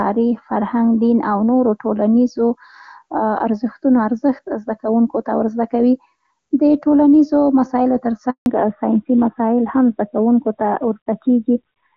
تاریخ، فرهنګ او دین او نورو ټولنیزو ارزښتونو ارزښت زده .کوونکو ته ورزده کوي. د ټولنیزو مسایلو ترڅنګ سیاینسي مسایل هم زده کوونکو ته ورزده کېږي.